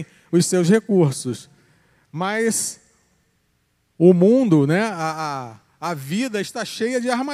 os seus recursos. Mas o mundo, né, a, a, a vida está cheia de